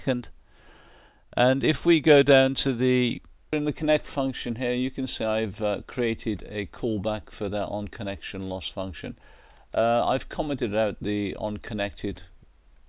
second and if we go down to the in the connect function here you can see I've uh, created a callback for that on connection loss function uh, I've commented out the on connected